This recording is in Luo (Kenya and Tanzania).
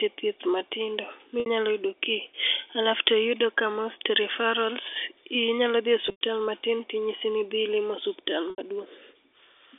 thieth matindo minyalo yudo ki, alafto yudo ka most referrals, inyalo dhi e osiptal matin tinyisi ni idhi limo osiptal maduong'.